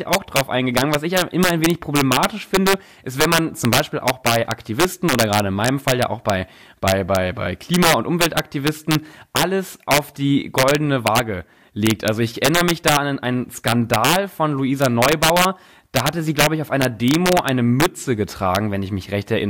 auch drauf eingegangen, was ich immer ein wenig problematisch finde, ist, wenn man zum Beispiel auch bei Aktivisten oder gerade in meinem Fall ja auch bei, bei, bei, bei Klima- und Umweltaktivisten alles auf die goldene Waage legt. Also ich erinnere mich da an einen Skandal von Luisa Neubauer. Da hatte sie, glaube ich, auf einer Demo eine Mütze getragen, wenn ich mich recht